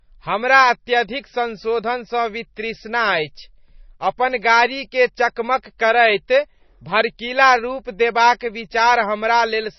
हमरा अत्यधिक संशोधन स वितृष्णा अछि। अपन गाड़ीकेँ चकमक करैत , भड़कीला रूप देबाक विचार हमरा लेल